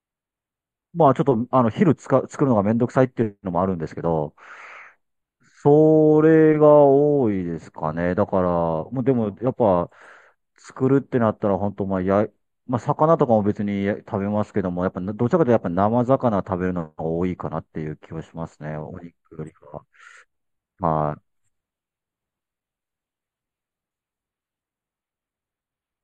まあちょっと、あの、昼つか、作るのがめんどくさいっていうのもあるんですけど、それが多いですかね。だから、もうでもやっぱ、作るってなったら本当、まあ、や、まあ、魚とかも別に食べますけども、やっぱ、どちらかというとやっぱ生魚食べるのが多いかなっていう気はしますね。お肉よりかは。はあ